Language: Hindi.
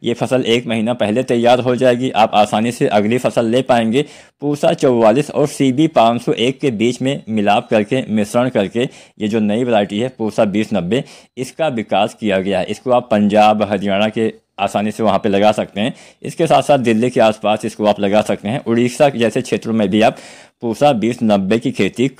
ये फसल एक महीना पहले तैयार हो जाएगी आप आसानी से अगली फसल ले पाएंगे पूसा चौवालीस और सी बी के बीच में मिलाप करके मिश्रण करके ये जो नई वरायटी है पूसा बीस नब्बे इसका विकास किया गया है इसको आप पंजाब हरियाणा के आसानी से वहाँ पे लगा सकते हैं इसके साथ साथ दिल्ली के आसपास इसको आप लगा सकते हैं उड़ीसा जैसे क्षेत्रों में भी आप पूसा बीस नब्बे की खेती